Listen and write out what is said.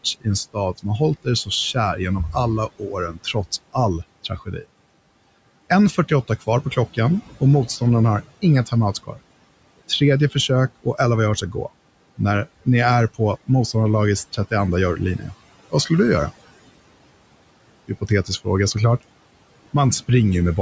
i en stad som har hållit er så kär genom alla åren trots all tragedi. 1.48 kvar på klockan och motståndaren har inga timeouts kvar. Tredje försök och 11 yards att gå när ni är på motståndarlagets 32 gör linje. Vad skulle du göra? hypotetisk fråga såklart. Man springer med